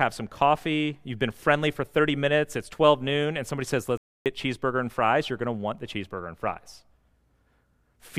have some coffee, you've been friendly for 30 minutes, it's 12 noon, and somebody says, let's get cheeseburger and fries, you're going to want the cheeseburger and fries.